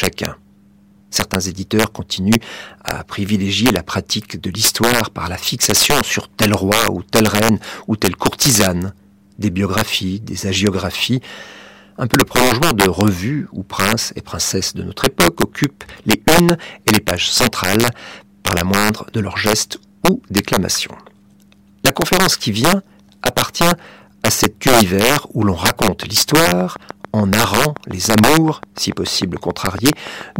chacun. Certains éditeurs continuent à privilégier la pratique de l'histoire par la fixation sur tel roi ou telle reine ou telle courtisane, des biographies, des hagiographies, un peu le prolongement de revues où princes et princesses de notre époque occupent les unes et les pages centrales par la moindre de leurs gestes ou déclamations. La conférence qui vient appartient à cet univers où l'on raconte l'histoire, en narrant les amours, si possible contrariés,